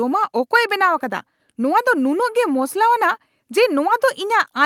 ᱡᱚᱢᱟᱜ ᱚᱠᱚᱭᱮ ᱵᱮᱱᱟᱣ ᱟᱠᱟᱫᱟ ? ᱱᱚᱣᱟ ᱫᱚ ᱱᱩᱱᱟᱹᱜ ᱜᱮ ᱢᱚᱥᱞᱟᱣᱟᱱᱟᱜ ᱡᱮ ᱱᱚᱣᱟ ᱫᱚ ᱤᱧᱟᱜ